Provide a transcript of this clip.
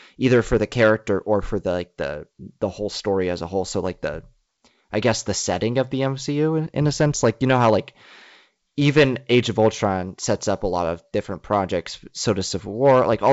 either for the character or for the like the the whole story as a whole. So like the I guess the setting of the MCU in, in a sense, like you know how like even Age of Ultron sets up a lot of different projects. So does Civil War. Like all